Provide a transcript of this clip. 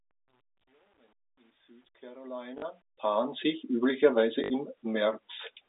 Populationen in Süd-Carolina paaren sich üblicherweise im März.